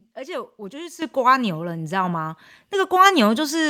而且我就是吃瓜牛了，你知道吗？那个瓜牛就是